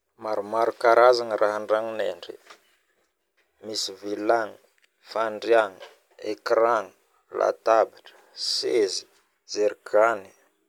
Maromaro karazagna raha andragnonay ndre misy vila fandriagna ecran latabatra sezy zergany